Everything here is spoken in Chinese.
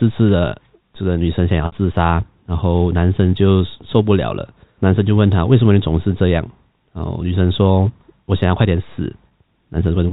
次了，这个女生想要自杀，然后男生就受不了了。男生就问她为什么你总是这样？”然后女生说：“我想要快点死。”男生问：“